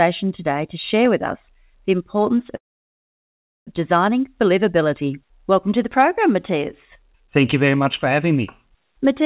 today to share with us the importance of designing for livability. Welcome to the program, Matthias. Thank you very much for having me. Matthias,